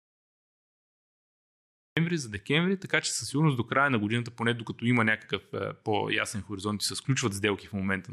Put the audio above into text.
по-високи ноември, за декември, така че със сигурност до края на годината, поне докато има някакъв е, по-ясен хоризонт и се сключват сделки в момента